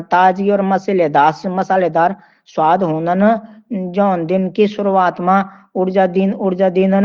मं ताजगी और मसालेदार स्वाद होलू, जौन दिन की शुरुआत मं ऊर्जा देत है।